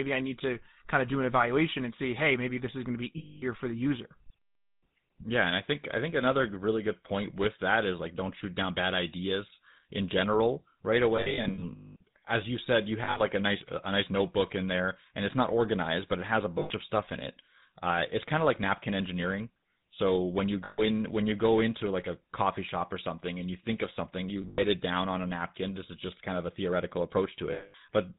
Maybe I need to kind of do an evaluation and see, hey, maybe this is going to be easier for the user. Yeah, and I think I think another really good point with that is like don't shoot down bad ideas in general right away and as you said, you have like a nice a nice notebook in there, and it's not organized, but it has a bunch of stuff in it. Uh, it's kind of like napkin engineering. So when you go in, when you go into like a coffee shop or something and you think of something, you write it down on a napkin. This is just kind of a theoretical approach to it, but